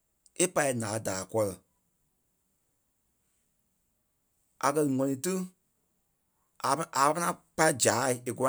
e pai la e ǹaa daai kɔlɔ. A kɛ̀ ŋɔni tí a ma a ka ŋaŋ pai zâai e gɔlɔŋ